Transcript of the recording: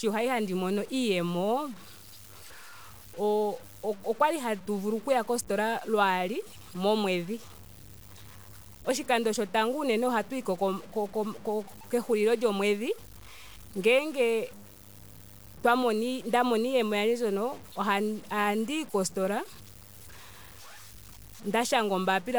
sho kwali handi mono iiyemo. o- okwali hatu vulu okuya kostola lwaali momwedhi. Oshikando shotango unene ohatu yiko ko- ko- ko- kehulilo lyomwedhi ngele twa mona. nda mona iiyemo yandje mbyono. ohatu ohandiyi kostola. nda shanga ombaapila